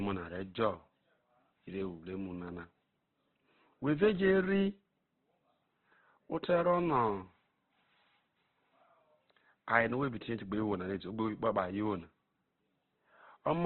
emo na re̱ jo̱ re wo uruemu na whe re je rri o̱ tero no̱ aye no̱ whe bi to̱ wo na dede obo no̱ who bi kpo ho̱ kpo aye wona omo